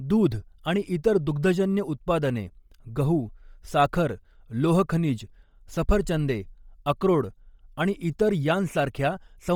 दूध आणि इतर दुग्धजन्य उत्पादने, गहू, साखर, लोह खनिज, सफऱचंदे, अक्रोड आणि इतर यांसारख्या